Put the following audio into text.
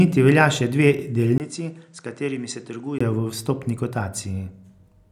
Omeniti velja še dve delnici, s katerimi se trguje v vstopni kotaciji.